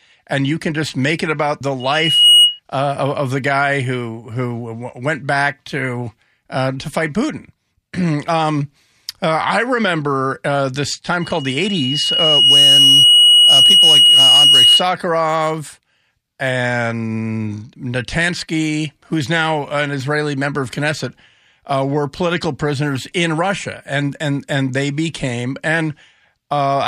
and you can just make it about the life uh, of, of, the guy who who went back to uh, to fight Putin. um, uh, I remember uh, this time called the '80s uh, when people like Andrei Sakharov and Natansky, who's now an Israeli member of Knesset, were political prisoners in Russia, and and and they became and